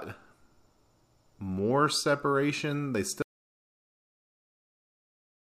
more separation. They still